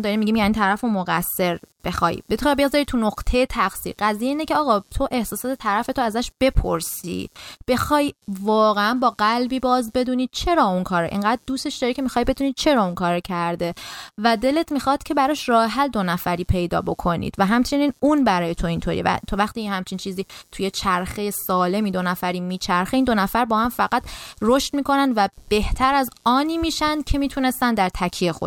داریم میگیم یعنی طرف مقصر بخوای بتونی بیازاری تو نقطه تقصیر قضیه اینه که آقا تو احساسات طرف تو ازش بپرسی بخوای واقعا با قلبی باز بدونی چرا اون کار اینقدر دوستش داری که میخوای بدونی چرا اون کار کرده و دلت میخواد که براش راه حل دو نفری پیدا بکنید و همچنین اون برای تو اینطوری و تو وقتی این همچین چیزی توی چرخه سالمی دو نفری میچرخه این دو نفر با هم فقط رشد میکنن و بهتر از آنی میشن که میتونستن در تکیه